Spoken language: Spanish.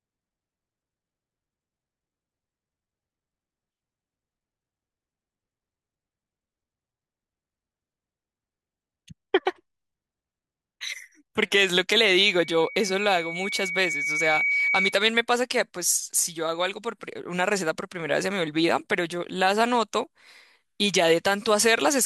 Porque es lo que le digo, yo eso lo hago muchas veces, o sea, a mí también me pasa que pues si yo hago algo por pri- una receta por primera vez se me olvidan, pero yo las anoto y ya de tanto hacerlas es